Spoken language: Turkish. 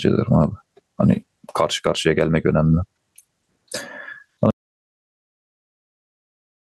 ederim abi. Hani karşı karşıya gelmek önemli. Sana